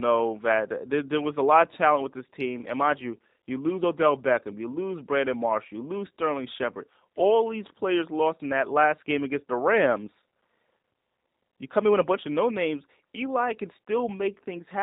know that th- there was a lot of talent with this team. And mind you, you lose Odell Beckham, you lose Brandon Marshall, you lose Sterling Shepard. All these players lost in that last game against the Rams. You come in with a bunch of no names. Eli can still make things